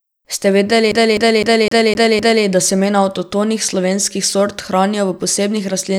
Ste vedeli, da semena avtohtonih slovenskih sort hranijo v posebnih